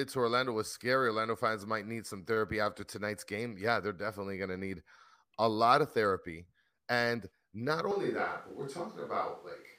to Orlando was scary. Orlando fans might need some therapy after tonight's game. Yeah, they're definitely going to need a lot of therapy, and not only that, but we're talking about like,